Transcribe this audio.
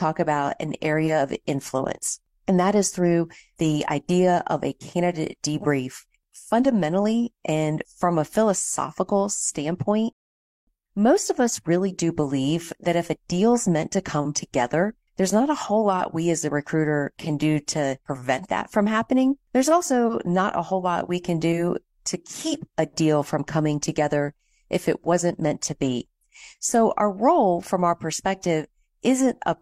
talk about an area of influence, and that is through the idea of a candidate debrief. Fundamentally, and from a philosophical standpoint, most of us really do believe that if a deal's meant to come together, there's not a whole lot we as the recruiter can do to prevent that from happening. There's also not a whole lot we can do to keep a deal from coming together if it wasn't meant to be. So our role from our perspective isn't